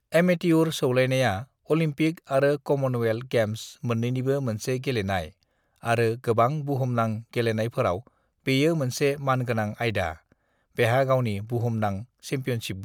Amateur सौलायनाया Olympic आरो Commonwealth Games मोन्नैनिबो मोनसे गेलेनाय आरो गोबां बुहुमनां गेलेनायफोराव बेयो मोनसे मानगोनां आयदा। बेहा गावनि बुहुमनां चेम्पियनशिपबो